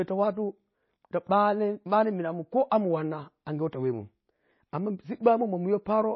ta watu ta bwani minamun khi am wanna angye wah ta wamunim amma sibba min mamunyho pari